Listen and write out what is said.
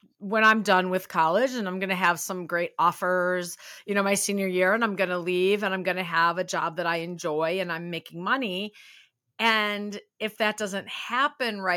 when I'm done with college and I'm going to have some great offers, you know, my senior year and I'm going to leave and I'm going to have a job that I enjoy and I'm making money. And if that doesn't happen right